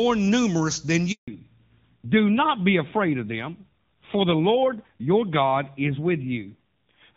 numerous than you, do not be afraid of them, for the Lord your God is with you,